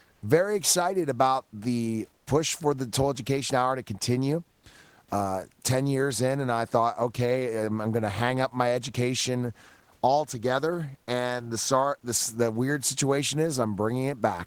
very excited about the push for the Total Education Hour to continue. Uh, 10 years in, and I thought, okay, I'm, I'm going to hang up my education all together. And the, sar- the weird situation is I'm bringing it back